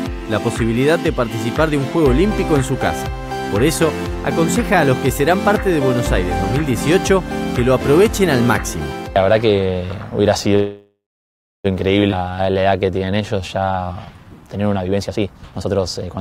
la posibilidad de participar de un Juego Olímpico en su casa. Por eso, aconseja a los que serán parte de Buenos Aires 2018 que lo aprovechen al máximo. La verdad que hubiera sido increíble a, la edad que tienen ellos ya tener una vivencia así. Nosotros eh, cuando